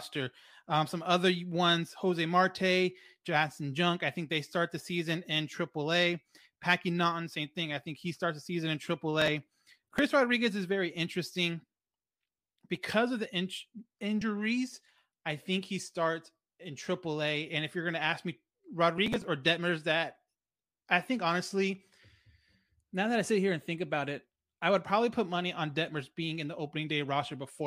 roster. Um, some other ones: Jose Marte, Janson Junk. I think they start the season in AAA. Packy Naughton, same thing. I think he starts the season in AAA. Chris Rodriguez is very interesting because of the in- injuries. I think he starts in AAA. And if you're going to ask me, Rodriguez or Detmers, that I think honestly now that I sit here and think about it, I would probably put money on Detmers being in the opening day roster before